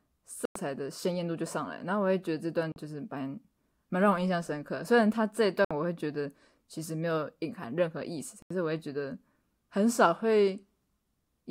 色彩的鲜艳度就上来。然后我也觉得这段就是蛮蛮让我印象深刻，虽然它这一段我会觉得其实没有隐含任何意思，是我也觉得。很少会